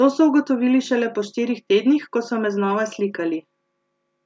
To so ugotovili šele po štirih tednih, ko so me znova slikali.